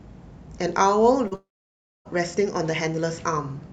an owl looking resting on the handler's arm